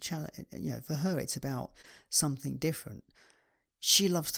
challenge, you know, for her it's about something different. She loves to